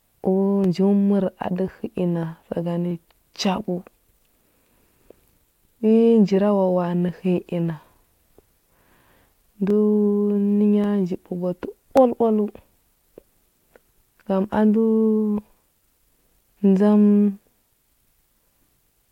u nju məra a ɗə hə i na saganə chaɓəu. Wi njirawawa a nə hə i ina, ndo nə nya nji ɓwaɓwatə oal oaləu. ngam a ndo ndzam